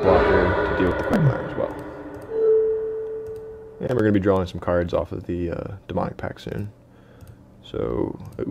blocker to deal with the Quagmire as well. And we're going to be drawing some cards off of the uh, demonic pact soon. So,